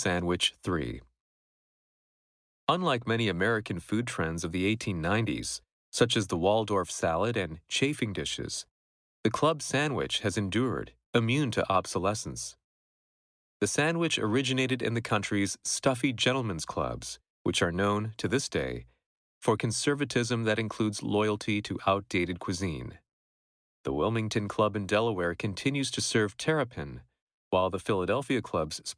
Sandwich 3 Unlike many American food trends of the 1890s, such as the Waldorf salad and chafing dishes, the club sandwich has endured, immune to obsolescence. The sandwich originated in the country's stuffy gentlemen's clubs, which are known, to this day, for conservatism that includes loyalty to outdated cuisine. The Wilmington Club in Delaware continues to serve terrapin, while the Philadelphia Club's